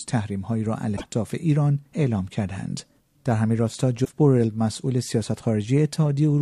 تحریم هایی را علیه اهداف ایران اعلام کردند در همین راستا جوزف بورل مسئول سیاست خارجی اتحادیه